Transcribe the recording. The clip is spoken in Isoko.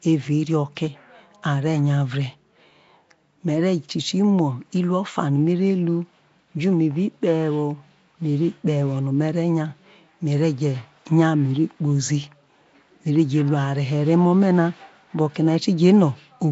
eva ihro ke me re naya vre mere te ti mu iruo o̠fa no me re ru fu me bi kpe̠ ewo no me re hya me re nya me re kpozi me re je ra oware here emo̠ me na bo̠wo oke no a ti je no obo̠